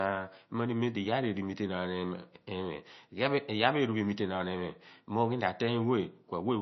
ai iyaar eru imiteen naan imi iyaar pho ephen imiteenaan bo imi miughi ni ateeny weh a weh